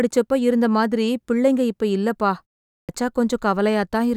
படிச்சப்ப இருந்த மாதிரி பிள்ளைங்க இப்ப இல்லப்பா. நினச்சா கொஞ்சம் கவலையா தான்